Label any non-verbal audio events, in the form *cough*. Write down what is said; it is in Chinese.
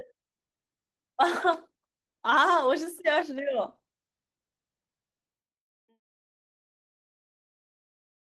*laughs* 啊，我是四月二十六。嗯，我应该是今年初比